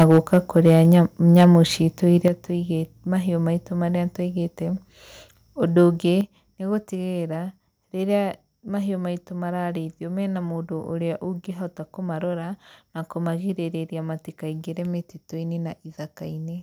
gũka kũrĩa nyamũ ciitũ iria, mahiũ maitũ marĩa tũigĩte. Ũndũ ũngĩ nĩ gũtigĩrĩra rĩrĩa mahiũ maitũ mararĩithio, mena mũndũ ũrĩa ũngihota kũmarora na kũmagirĩrĩria matikaingĩre mĩtitũ-inĩ na ithaka-inĩ.